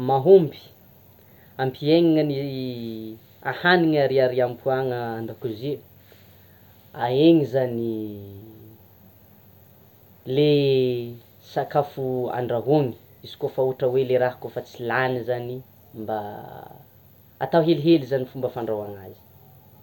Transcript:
mahomby hampihenina ny ahanina ariariam-poana an-dakozia ahena zany ny sakafo andrahoina izy koa fa ohatra hoe le raha koa fa tsy lany zany mba atao helihely zany ny fomba fandrahoina anazy.